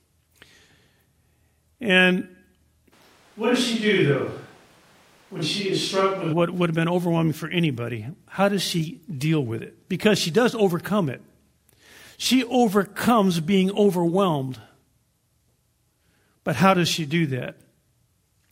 And what does she do, though, when she is struck with what would have been overwhelming for anybody? How does she deal with it? Because she does overcome it. She overcomes being overwhelmed. But how does she do that?